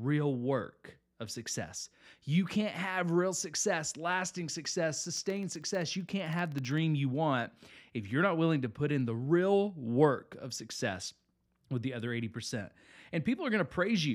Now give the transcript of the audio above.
real work of success. You can't have real success, lasting success, sustained success. You can't have the dream you want if you're not willing to put in the real work of success with the other 80%. And people are going to praise you